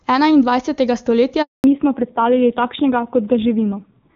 Enaindvajsetega stoletja nismo predstavljali takšnega, kot ga živimo.